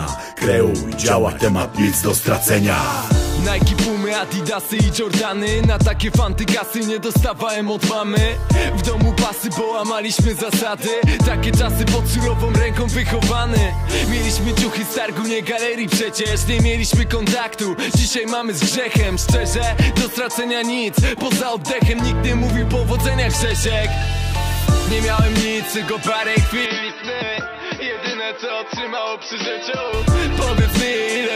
Kreuj, działa, temat nic do stracenia Nike, Pumy, Adidasy i Jordany Na takie fantygasy nie dostawałem od mamy W domu czasy, bo łamaliśmy zasady Takie czasy pod surową ręką wychowane Mieliśmy ciuchy z targu, nie galerii przecież Nie mieliśmy kontaktu, dzisiaj mamy z grzechem Szczerze, do stracenia nic, poza oddechem Nikt nie mówił powodzenia Grzesiek nie miałem nic, tylko parę chwil i sny Jedyne co otrzymało przy życiu Powiedz mi ile